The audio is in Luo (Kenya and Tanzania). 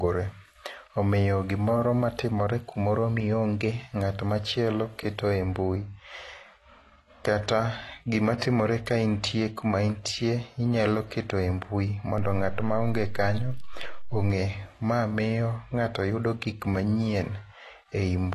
Omiyo gimoro matimore kumoro mionge ngát ma chielo keto e mbui. Kat gima timore kaintie kumaintie, inyalo keto e mbui mondo ngát ma onge kanyo ongé. Ma miyo ngáto yudo gik manyien e i